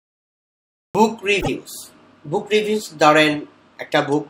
বুক reviews বুক reviews ধরেন একটা বুক